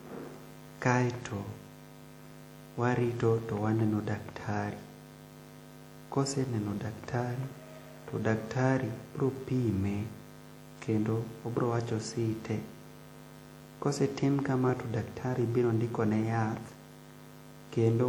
kaeto warito to waneno daktari. Ka oseneno daktari to daktari biro pime kendo obiro wacho site, kosetim kamano to daktari biro ndikone yath, kendo